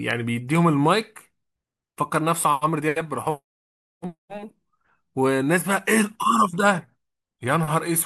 يعني بيديهم المايك فكر نفسه عمرو دياب بروحهم والناس بقى ايه القرف ده يا نهار